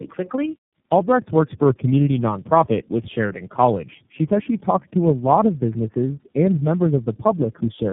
quickly. Albrecht works for a community nonprofit with Sheridan College. She says she talks to a lot of businesses and members of the public who share